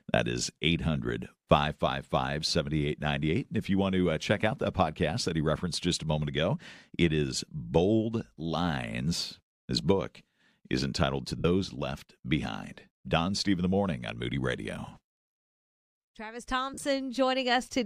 That is 800 555 7898. And if you want to uh, check out that podcast that he referenced just a moment ago, it is Bold Lines. His book is entitled To Those Left Behind. Dawn Steve in the Morning on Moody Radio. Travis Thompson joining us